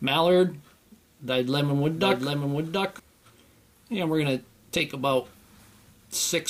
mallard, dyed lemon wood duck, and we're going to take about six